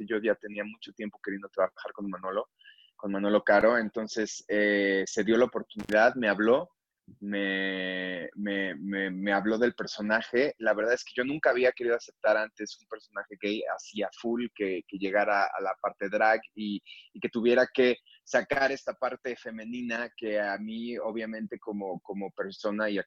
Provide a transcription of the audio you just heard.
yo ya tenía mucho tiempo queriendo trabajar con Manolo, con Manolo Caro, entonces eh, se dio la oportunidad, me habló me, me, me, habló del personaje. La verdad es que yo nunca había querido aceptar antes un personaje gay así a full, que, llegara a la parte drag y, y, que tuviera que sacar esta parte femenina que a mí, obviamente, como, como persona y